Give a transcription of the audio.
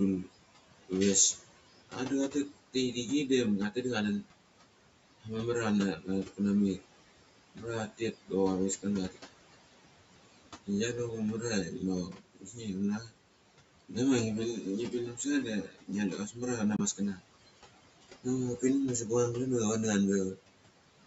aulul ves a da cha teta thichaidam ka tet da cha thun. As ma mara chana mar ura tet dok ma vais ka ma chatet da do chok mamar ia chini chok ambes na ngt thak na cha de ma ngi vin, ngi pinam sa chadea ngia lucha. Bes mamar ia chana ma kana mas chana tha. Pinium da sabung ngung galan da cha vung da chan be vut.